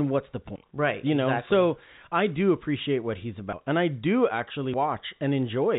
then what's the point? Right. You know, exactly. so I do appreciate what he's about. And I do actually watch and enjoy